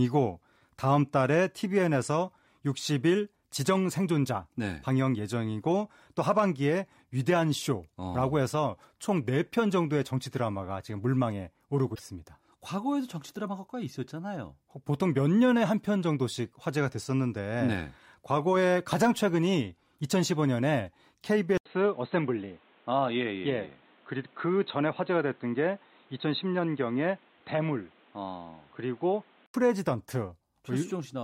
중이고 다음 달에 TVN에서 60일 지정 생존자 네. 방영 예정이고 또 하반기에 위대한 쇼라고 어. 해서 총 4편 정도의 정치 드라마가 지금 물망에 오르고 있습니다. 과거에도 정치 드라마가 꽤 있었잖아요. 보통 몇 년에 한 편 정도씩 화제가 됐었는데 네. 과거에 가장 최근이 2015년에 KBS 어셈블리. 아, 예, 예. 예. 예. 그리고 그 전에 화제가 됐던 게 2010년경에 대물. 어. 그리고 프레지던트. 최수종 씨